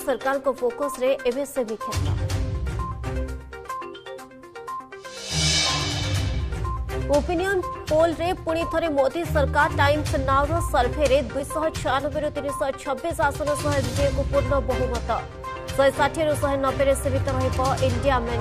सरकार को फोकस रे ಫೋಕಸ್ರೆ से भी क्षेत्र ओपिनियन पोल रे पुणी थे मोदी सरकार टाइम्स नाउर सर्भे दुईश छयानबे तीन सौ छब्बीस आसन सह एनडीए को पूर्ण बहुमत शहे षाठी शहे नबे सीमित रहा इंडिया मेट